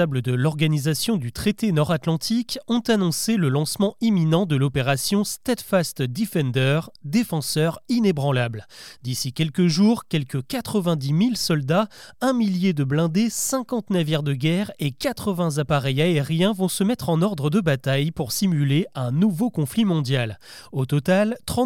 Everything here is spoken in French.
de l'organisation du traité nord-atlantique ont annoncé le lancement imminent de l'opération Steadfast Defender, défenseur inébranlable. D'ici quelques jours, quelques 90 000 soldats, un millier de blindés, 50 navires de guerre et 80 appareils aériens vont se mettre en ordre de bataille pour simuler un nouveau conflit mondial. Au total,